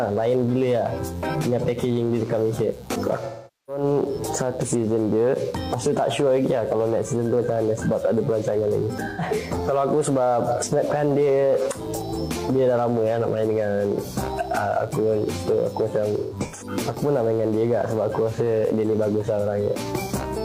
lah Lain gila lah Punya packaging dia dekat Malaysia Aku satu season je Lepas tak sure lagi lah kalau next season tu macam mana Sebab tak ada perancangan lagi Kalau aku sebab snap kan dia Dia dah lama ya nak main dengan uh, aku tu aku macam aku pun nak main dengan dia gak sebab aku rasa dia ni bagus lah orang